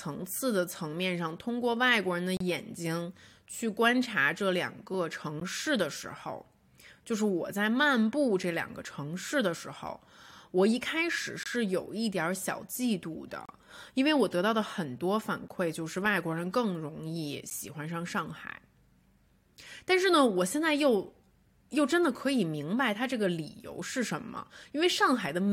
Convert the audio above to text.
层次的层面上，通过外国人的眼睛去观察这两个城市的时候，就是我在漫步这两个城市的时候。我一开始是有一点小嫉妒的，因为我得到的很多反馈就是外国人更容易喜欢上上海。但是呢，我现在又又真的可以明白他这个理由是什么，因为上海的